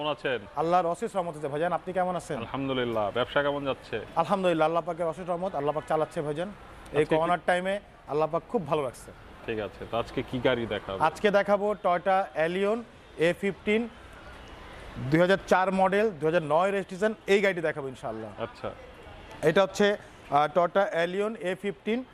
আছেন আল্লাহর অশেষ রহমতে ভাইজান আপনি কেমন আছেন আলহামদুলিল্লাহ ব্যবসা কেমন যাচ্ছে আলহামদুলিল্লাহ আল্লাহ পাকের অশেষ রহমত আল্লাহ পাক চালাচ্ছে ভাইজান এই করোনার টাইমে আল্লাহ পাক খুব ভালো রাখছে ঠিক আছে তো আজকে কি গাড়ি দেখাবো আজকে দেখাবো টয়টা অ্যালিয়ন এ ফিফটিন দুই মডেল দু হাজার নয় রেজিস্ট্রেশন এই গাড়িটি দেখাবো ইনশাআল্লাহ আচ্ছা এটা হচ্ছে টয়টা অ্যালিয়ন এ ফিফটিন